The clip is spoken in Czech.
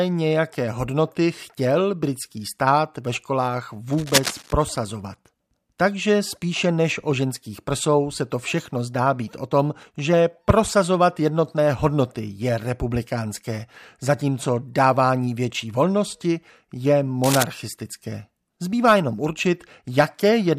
nějaké hodnoty chtěl britský stát ve školách vůbec prosazovat. Takže spíše než o ženských prsou se to všechno zdá být o tom, že prosazovat jednotné hodnoty je republikánské, zatímco dávání větší volnosti je monarchistické. Zbývá jenom určit, jaké